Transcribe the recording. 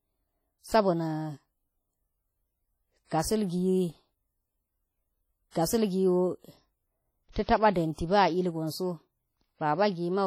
sa bona gasal, gasal giwo, ta̱ taba̱ danti ba il gonso baba girman